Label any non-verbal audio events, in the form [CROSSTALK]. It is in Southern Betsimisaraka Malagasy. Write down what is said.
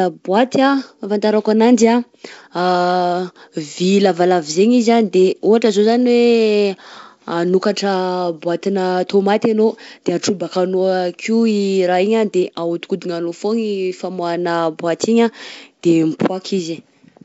boaty anh fahafantarako ananjy anh, [HESITATION] vy lavalava zaigny izy anh de ohatra zao zany hoe hanokatra boatinà tômaty ianao, de atrobakanao akeo i raha igny anh de ahodinkodinanao foagna i famoahana boaty igny anh de mipoaka izy.